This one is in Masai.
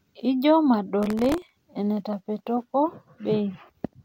Ijo madoli enitapetoko bei?